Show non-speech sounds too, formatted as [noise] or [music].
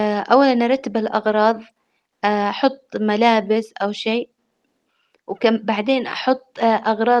[hesitation] أولا أرتب الأغراظ [hesitation] أحط ملابس أو شي، وكم- بعدين أحط [hesitation] أغراض